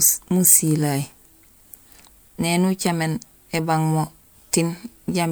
musileey néni ucaméén ébang mo tiin jambi